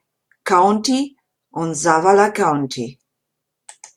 County und Zavala County.